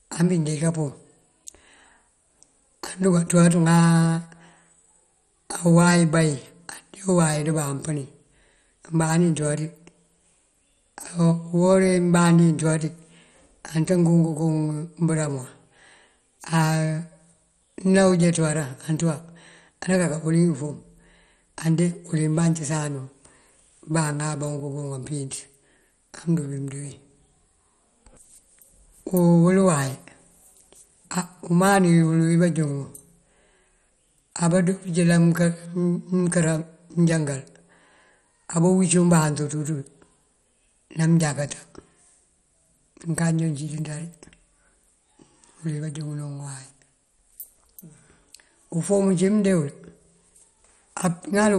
Anbí dee kápom unduka ţúuwa ţun áa uway báyink, andee uway andëmba pëni. Ambandí enţúuwa ţí, uwora uwí mbandí enţúuwaţun atënki ngënku mbëram mun, amënaw jeen ţúuwaran anţúuwar anakaka kur unfom andee uwël wí bancësan wun. Ambá aŋabá kënko ampíinţ amëndu mëndúuwin. Á uwël uway á umani uwël wí banjúŋ wun abandoo bënjílan mënkër mënjankal abafuc ambatú ţú ţël ná mënjákata, mënkajan cíţ nţari uwël uwí banjúŋ ná wun uway. Ufom uncí dee mul, ŋal